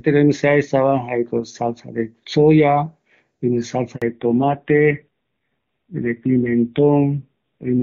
jae; Salsa de soya, salsa tomate,